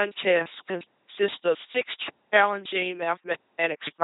contests consist of six challenging mathematics